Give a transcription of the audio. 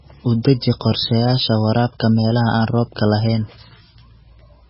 U deji qorshayaasha waraabka meelaha aan roobka lahayn.